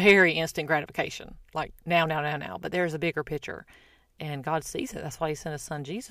very instant gratification, like now, now, now, now. But there's a bigger picture, and God sees it. That's why He sent His Son Jesus